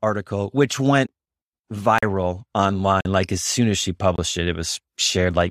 article, which went viral online. Like as soon as she published it, it was shared like